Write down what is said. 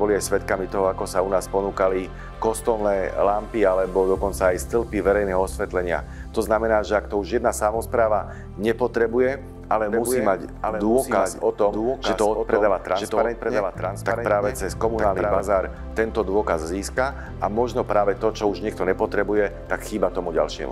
boli aj svedkami toho, ako sa u nás ponúkali kostolné lampy alebo dokonca aj stĺpy verejného osvetlenia. To znamená, že ak to už jedna samozpráva nepotrebuje, ale musí mať dôkaz o tom, že to odpredáva transparentne, tak práve cez komunálny bazár tento dôkaz získa a možno práve to, čo už niekto nepotrebuje, tak chýba tomu ďalšiemu.